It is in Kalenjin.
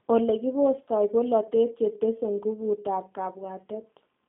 Ole kipostai polatet chetese nguput ab kapwatet